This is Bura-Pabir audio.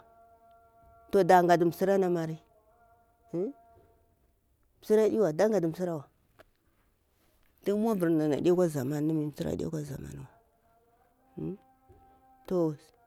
tu daghatu msira ni amri uh, msira ɗiwa da ghatu msirawa tun mauvur ana kwa zamani wami msira adiwa toh